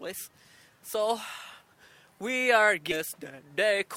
always. So, we are place that they